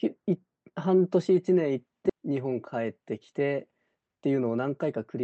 い、半年一年行っ日本帰ってきてっていうのを何回か繰り